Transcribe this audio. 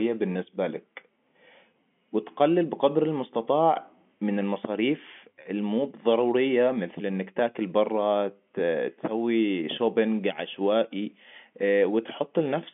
بالنسبة لك. وتقلل بقدر المستطاع من المصاريف الموب ضرورية مثل إنك تاكل برا تسوي شوبينج عشوائي. وتحط